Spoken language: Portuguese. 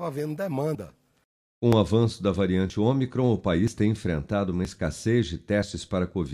havendo demanda. Com o avanço da variante Ômicron, o país tem enfrentado uma escassez de testes para